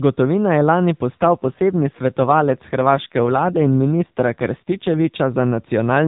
Gotovina je lani postal posebni svetovalec hrvaške vlade in ministra Krstičevića za nacionalno